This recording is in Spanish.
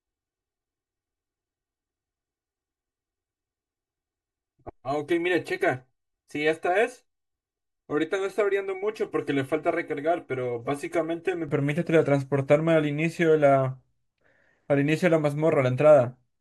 Ah, ok, mire, checa. Si esta es, ahorita no está brillando mucho porque le falta recargar, pero básicamente me permite teletransportarme al inicio de la, al inicio de la mazmorra, a la entrada.